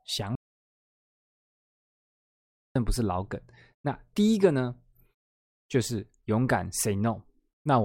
想证不是老梗。那第一个呢，就是勇敢 say no。那